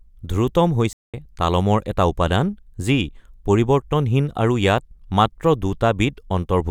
ধ্ৰুতম হৈছে এটা তালমৰ উপাদান যিটো পৰিৱৰ্তনহীন আৰু ইয়াত মাত্ৰ দুটা বীট অন্তৰ্ভুক্ত